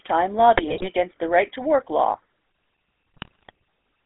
time lobbying against the right-to-work law.